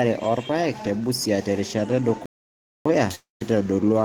oorpaek te Busia terishata edukuya neitodolua